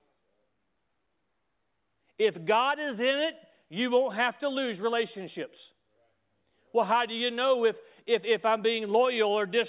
If God is in it, you won't have to lose relationships. Well, how do you know if, if, if I'm being loyal or